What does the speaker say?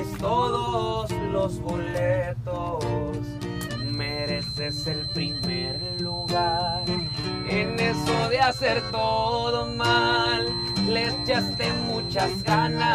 todos los boletos. Mereces el primer lugar. En eso de hacer todo mal, le echaste muchas ganas.